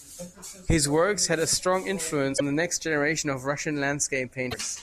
His works had a strong influence on the next generation of Russian landscape painters.